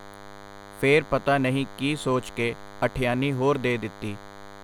ਫੇਰ ਪਤਾ ਨਹੀਂ ਕੀ ਸੋਚ ਕੇ ਅਠਿਆਨੀ ਹੋਰ ਦੇ ਦਿੱਤੀ.